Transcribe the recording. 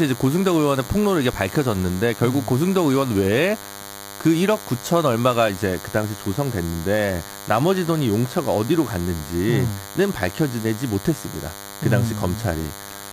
에 이제 고승덕 의원의 폭로를 이제 밝혀졌는데 결국 음. 고승덕 의원 외에 그 1억 9천 얼마가 이제 그 당시 조성됐는데 나머지 돈이 용처가 어디로 갔는지는 음. 밝혀지지 못했습니다. 그 당시 음. 검찰이.